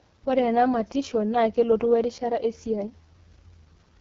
Ore ena matishio naa kelotu worishat esiaai.